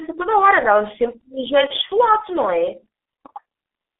a toda hora, andávamos sempre de joelhos esfolados, não é?